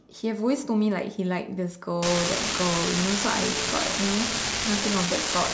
he has always told me like he like this girl that girl you know so I thought you know nothing of that sort